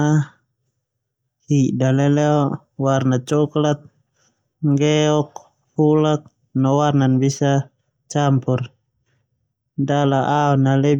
hidawarna coklat, nggeok, fulak no warna bisa campur no dala ein aa